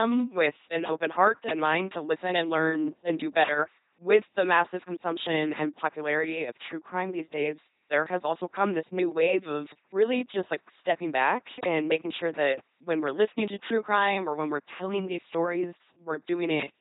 with an open heart and mind to listen and learn and do better with the massive consumption and popularity of true crime these days, there has also come this new wave of really just like stepping back and making sure that when we're listening to true crime or when we're telling these stories, we're doing it